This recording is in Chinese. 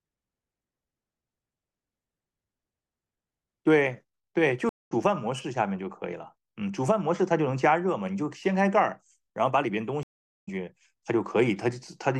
对对，就煮饭模式下面就可以了。嗯，煮饭模式它就能加热嘛，你就掀开盖儿，然后把里边东去，它就可以，它就它就